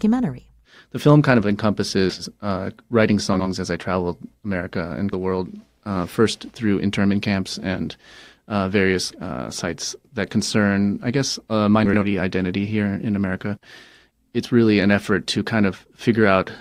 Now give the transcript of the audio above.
documentary. The film kind of encompasses uh, writing songs as I traveled America and the world, uh, first through internment camps and uh, various uh, sites that concern, I guess, minority identity here in America. It's really an effort to kind of figure out